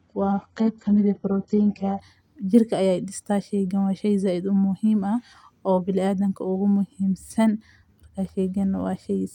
waa qeyb ka mid ah protein ka jirka. Ayay distaashay gunwaanyi shaizaa idoo muhiima ah oo bilaa adanka ugu muhiimsan ka sheeganeysan waa shey